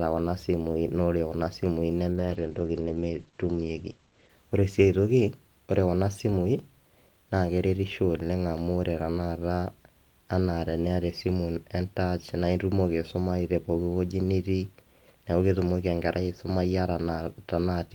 kunasimui naa ore kuna simui nemeeta entoki nemetumieki, oree sii aitoki ore kuna simuyi naa keretisho oleng' amuu ore tanakata enaa teniyata esimu entach naa itumoki aisumayu tee pooki weji nitii neeku ketumoki enkerai aisumayu ata tenaa